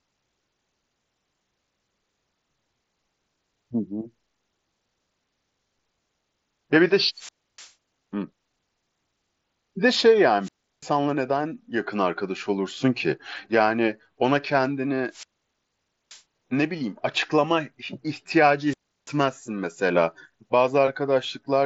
Hı hı. Ve bir de ş- Hı. bir de şey yani insanla neden yakın arkadaş olursun ki? Yani ona kendini ne bileyim açıklama ihtiyacı hissetmezsin mesela. Bazı arkadaşlıklar